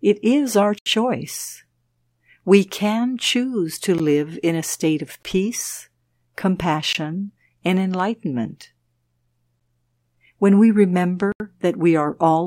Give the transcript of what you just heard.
It is our choice. We can choose to live in a state of peace, compassion, and enlightenment. When we remember that we are all